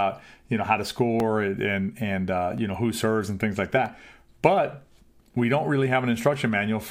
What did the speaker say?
about you know how to score and and uh, you know who serves and things like that but we don't really have an instruction manual